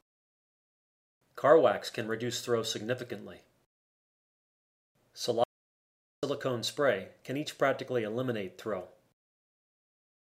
Car wax can reduce throw significantly. Saliva silicone spray can each practically eliminate throw.